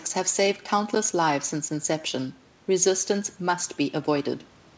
have saved countless lives since inception, resistance must be avoided.